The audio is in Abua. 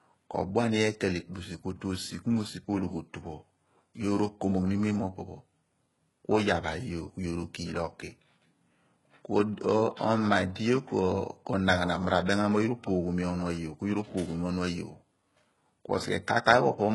ku opuughuom keekela ekpisi ku otu osiom ologhuru, mem mo opo poro yoor okom mogh ni ku uyapha iyoor ku yoor okiil oki ku ama idi yoor ko naghanan mo r'abem ghan mo yoor upoghoghoomi ohnu ayoor ku osighe kai kai pho opo